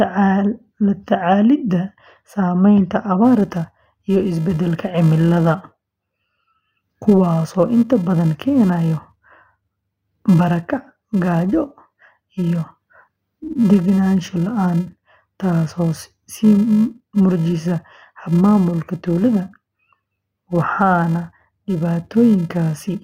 tacaalidda saameynta abaarta iyo isbedelka cimilada, kuwaasoo inta badan keenaya barakac, gaajo, iyo deganaansho la’aan, taas oo sii murjisa hab-maamulka tuulada; waxaana dhibaatooyinkaasi sii